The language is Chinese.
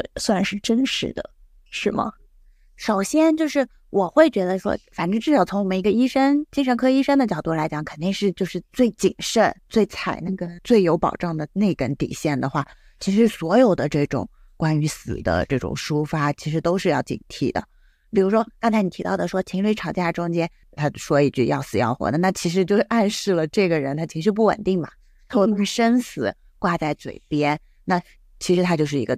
算是真实的，是吗？首先就是我会觉得说，反正至少从我们一个医生，精神科医生的角度来讲，肯定是就是最谨慎、最踩那个最有保障的那根底线的话，其实所有的这种。关于死的这种抒发，其实都是要警惕的。比如说刚才你提到的，说情侣吵架中间他说一句要死要活的，那其实就是暗示了这个人他情绪不稳定嘛。他把生死挂在嘴边，那其实他就是一个